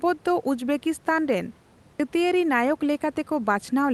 ᱫᱚ ᱩᱡᱽᱵᱮᱠᱤᱥᱛᱟᱱ ᱨᱮᱱ ᱡᱟᱹᱛᱤᱭᱟᱹᱨᱤ ᱱᱟᱭᱚᱠ ᱞᱮᱠᱟᱛᱮᱠᱚ ᱵᱟᱪᱷᱱᱟᱣ